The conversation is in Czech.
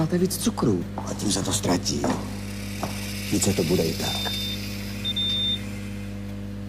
máte víc cukru. A tím se to ztratí. se to bude i tak.